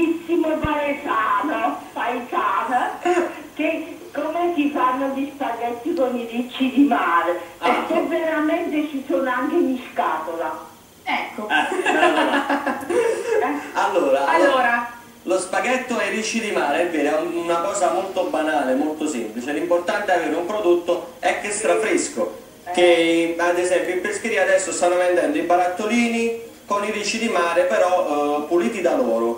mi dici di mare, cioè ah. se veramente ci sono anche in scatola. Ecco. Eh, no, no, allora, allora. Lo, lo spaghetto e ricci di mare, è vero, è una cosa molto banale, molto semplice. L'importante è avere un prodotto extra fresco. Eh. Che ad esempio in pescheria adesso stanno vendendo i barattolini con i ricci di mare però eh, puliti da loro